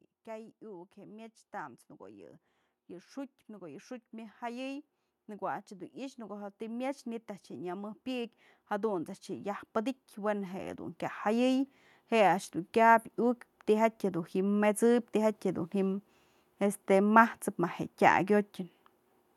kyay iukë je myech tam's në ko'o yë xu'utpë, në ko'o yë xu'utpë myaj jëyëy, në ko'o a'ax dun i'ixë të myach manytë a'ax je'e nyamëjpyëk jadunt's je'e a'ax yaj pëdytë, we'en je dun kya jëyëy, je'e a'ax dun kyap iukpyë, tijatyë jedun met'sëp, tijatyë jedun maj t'sëp më je tyak jyotën.